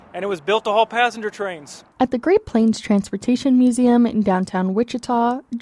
and it was built to haul passenger trains. At the Great Plains Transportation Museum in downtown Wichita,